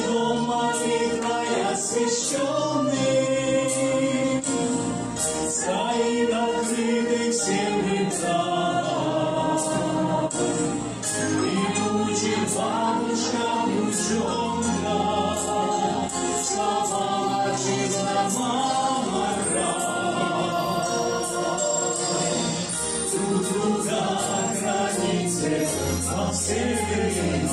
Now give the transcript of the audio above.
дом молитвой освященный Стоит открытый всем лицам. И будет tristezas serenas,